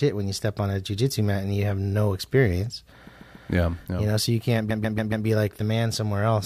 shit when you step on a jujitsu mat and you have no experience. Yeah, yeah, you know, so you can't be like the man somewhere else